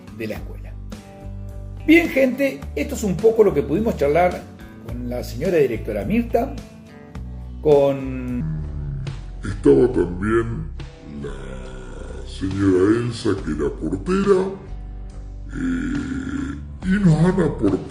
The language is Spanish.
de la escuela. Bien gente, esto es un poco lo que pudimos charlar con la señora directora Mirta, con... estaba también la señora Elsa que era portera eh, y nos han